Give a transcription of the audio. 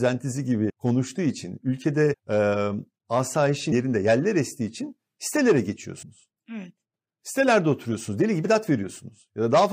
özentisi gibi konuştuğu için ülkede e, asayişin yerinde yerler estiği için sitelere geçiyorsunuz. Evet. Sitelerde oturuyorsunuz. Deli gibi aidat veriyorsunuz. Ya da daha